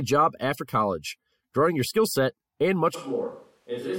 a job after college, growing your skill set, and much more. And today's